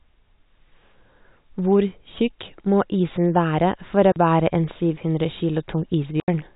Hvor tjukk må isen være for bære en 700 kilo tung isbjørn?